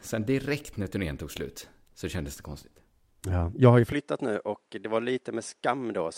Sen direkt när turnén tog slut så kändes det konstigt. Ja, jag har ju flyttat nu och det var lite med skam då